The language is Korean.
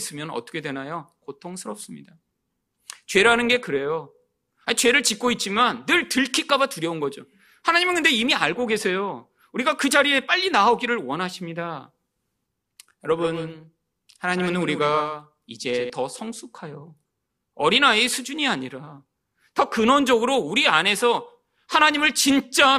있으면 어떻게 되나요? 고통스럽습니다. 죄라는 게 그래요. 아니, 죄를 짓고 있지만 늘 들킬까봐 두려운 거죠. 하나님은 근데 이미 알고 계세요. 우리가 그 자리에 빨리 나오기를 원하십니다. 여러분, 하나님은 우리가 이제 더 성숙하여 어린아이의 수준이 아니라 더 근원적으로 우리 안에서 하나님을 진짜